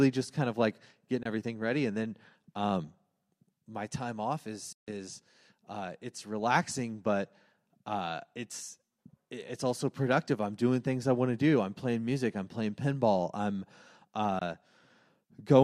just kind of like getting everything ready and then um, my time off is is uh, it's relaxing but uh, it's it's also productive. I'm doing things I want to do. I'm playing music. I'm playing pinball. I'm uh, going